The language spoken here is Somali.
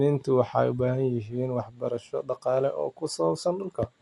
waxay u baahan yihiin waxbarasho dhaqaale oo ku saabsan dhulka.